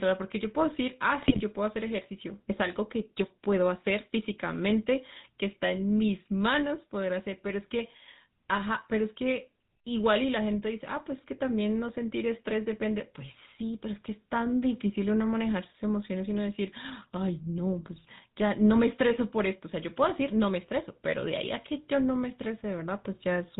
porque yo puedo decir, ah, sí, yo puedo hacer ejercicio. Es algo que yo puedo hacer físicamente, que está en mis manos poder hacer, pero es que Ajá, pero es que igual y la gente dice, ah, pues es que también no sentir estrés depende. Pues sí, pero es que es tan difícil uno manejar sus emociones y uno decir, ay, no, pues ya no me estreso por esto. O sea, yo puedo decir no me estreso, pero de ahí a que yo no me estrese, de ¿verdad? Pues ya es